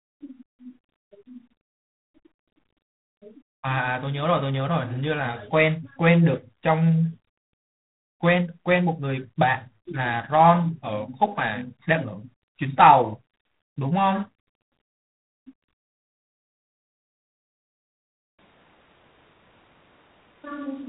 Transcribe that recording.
À, à tôi nhớ rồi, tôi nhớ rồi, hình như là quen quen được trong quen quen một người bạn là Ron ở khúc mà đang ở chuyến tàu đúng không?